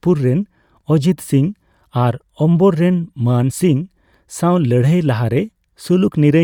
ᱨᱮᱱ ᱚᱡᱤᱛ ᱥᱤᱝ ᱟᱨ ᱚᱢᱵᱚᱨ ᱨᱮᱱ ᱢᱟᱱ ᱥᱤᱝ ᱥᱟᱣ ᱞᱟᱹᱲᱦᱟᱹᱭ ᱞᱟᱦᱟᱨᱮ ᱥᱩᱞᱩᱠ ᱱᱤᱨᱟᱹᱭ